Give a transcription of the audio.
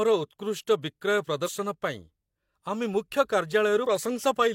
ଉତ୍କୃଷ୍ଟ ବିକ୍ରୟ ପ୍ରଦର୍ଶନ ପାଇଁ ଆମେ ମୁଖ୍ୟ କାର୍ଯ୍ୟାଳୟରୁ ପ୍ରଶଂସା ପାଇଲୁ।